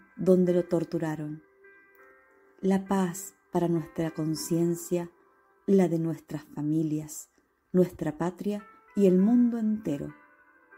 donde lo torturaron. La paz para nuestra conciencia la de nuestras familias, nuestra patria y el mundo entero,